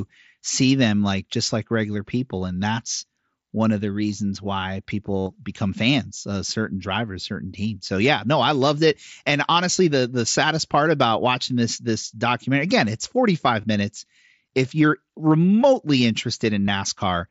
see them like just like regular people. And that's one of the reasons why people become fans of uh, certain drivers, certain teams. So yeah, no, I loved it. And honestly, the the saddest part about watching this this documentary, again, it's 45 minutes. If you're remotely interested in NASCAR